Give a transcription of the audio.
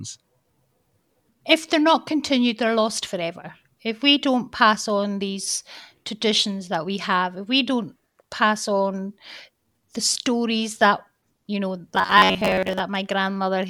If they're not continued, they're lost forever. If we don't pass on these traditions that we have, if we don't pass on the stories that you know that I heard or that my grandmother